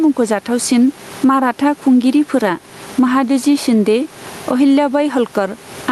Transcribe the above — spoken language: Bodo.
मुंख'जाथावसिन माराथा खुंगिरिफोरा महादजी शिन्दे, अहिल्याबाइ हल्कर